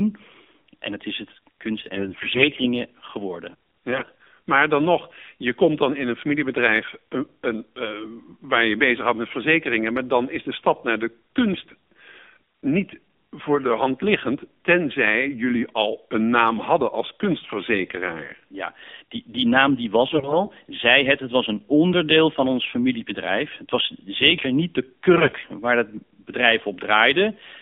doen. En dat is het kunst en verzekeringen geworden. Ja, maar dan nog, je komt dan in een familiebedrijf een, een, eh, waar je bezig had met verzekeringen. Maar dan is de stap naar de kunst niet voor de hand liggend, tenzij jullie al een naam hadden als kunstverzekeraar. Ja, die, die naam die was er al. Zij het, het was een onderdeel van ons familiebedrijf. Het was zeker niet de kruk waar dat bedrijf op draaide,